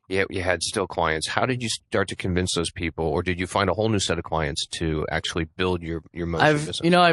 you had, you had still clients. How did you start to convince those people, or did you find a whole new set of clients to actually build your your motion I've, business? You know, I've